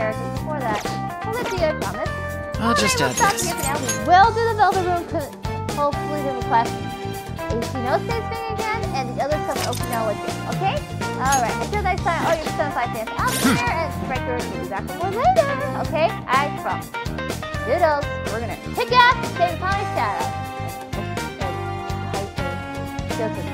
characters before that. I promise. I'll okay, just we'll add this. Here for now. We will do the Velvet Room, hopefully the request. AC Note saves thing again, and the other stuff with did, okay? Alright, until next time, all your stuff I fans out there, hmm. and Breakers will be back for more later, okay? I promise. Doodles, we're gonna kick ass, save Tommy's shadow.